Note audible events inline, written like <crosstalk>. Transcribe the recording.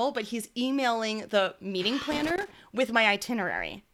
but he's emailing the meeting <gasps> planner with my itinerary.